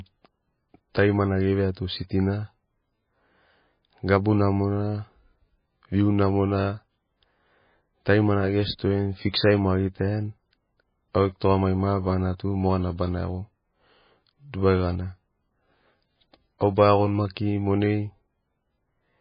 tarimana ḡeveiato siti na. Gabu namona viu namona. Tarimana ḡestoriani fiksai moḡo aḡitaiani. Auḡegu tuḡamaḡi mabarana tu moḡana bana iaḡo dubai ḡana. Au baiaḡoni maki monai